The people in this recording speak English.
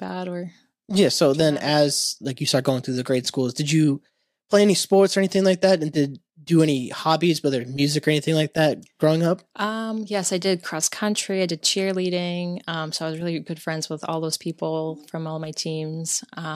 bad or. Yeah. So then, as like you start going through the grade schools, did you? play any sports or anything like that? And did do any hobbies, whether music or anything like that, growing up? Um, yes, I did cross country. I did cheerleading. Um, so I was really good friends with all those people from all my teams.